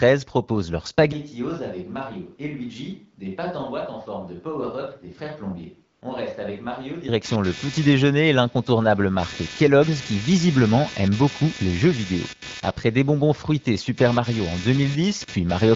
proposent leurs spaghettios avec Mario et Luigi, des pâtes en boîte en forme de power-up des frères plombiers. On reste avec Mario direction le petit déjeuner et l'incontournable marque Kellogg's qui visiblement aime beaucoup les jeux vidéo. Après des bonbons fruités Super Mario en 2010, puis Mario